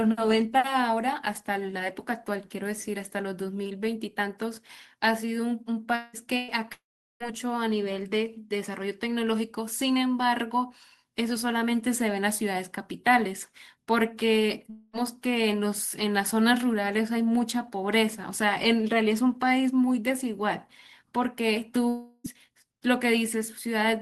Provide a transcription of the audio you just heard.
90 ahora hasta la época actual, quiero decir, hasta los 2020 y tantos, ha sido un, un país que ha mucho a nivel de desarrollo tecnológico. Sin embargo, eso solamente se ve en las ciudades capitales, porque digamos que en los, en las zonas rurales hay mucha pobreza, o sea, en realidad es un país muy desigual porque tú lo que dices, ciudades